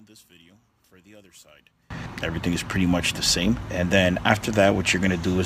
this video for the other side. Everything is pretty much the same. And then after that, what you're gonna do is